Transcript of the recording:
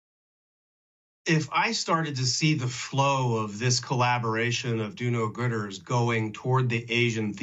Well, if I started to see the flow of this collaboration of do no gooders going toward the Asian